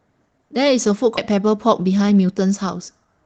There IS A Food Court Black Pepper Pork behind Milton's House